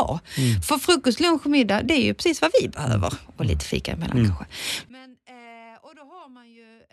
Mm. För frukost, lunch middag, det är ju precis vad vi behöver. Och mm. lite fika emellan mm. kanske.